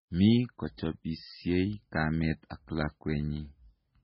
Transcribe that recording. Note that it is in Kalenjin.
Mi kochopisiei kamet ak lakwenyi